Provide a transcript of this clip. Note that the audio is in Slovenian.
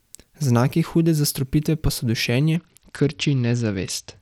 Znaki hude zastrupitve pa so dušenje, krči in nezavest.